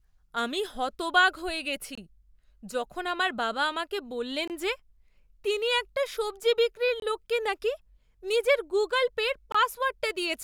আমি হতবাক হয়ে গেছি যখন আমার বাবা আমাকে বললেন যে তিনি একটা সবজি বিক্রির লোককে নাকি নিজের গুগুল পের পাসওয়ার্ডটা দিয়েছে!